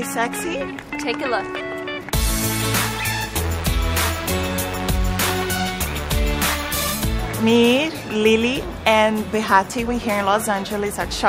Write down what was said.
is sexy? Take a look. Me, Lily, and Behati, we're here in Los Angeles at